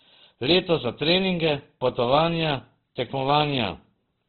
Leto za treninge, potovanja, tekmovanja.